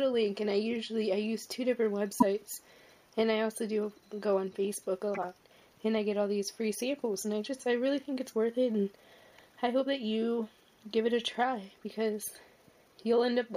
a link and I usually I use two different websites and I also do go on Facebook a lot and I get all these free samples and I just I really think it's worth it and I hope that you give it a try because you'll end up